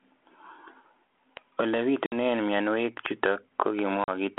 Ole pitune mionwek chutok ko kimwau